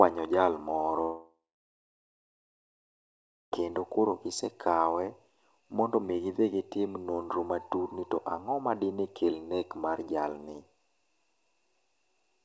okwanyo jal moro, kendo koro gisekawe mondo gidhi gitim nonro matut ni ang'o madine kel nek mar jalni